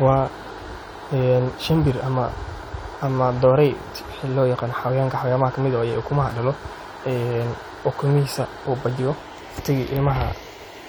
waa een shimbir ama doorey wixi lo yaqaano xawayanka xawayamaha kale kaa miid oo ukumaha daalo een, ukumihisaa uu bajiyoo ukatagii ilmahaa.